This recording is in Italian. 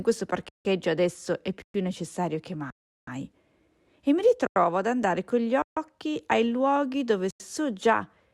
questo parcheggio adesso è più necessario che mai. E mi ritrovo ad andare con gli occhi ai luoghi dove so già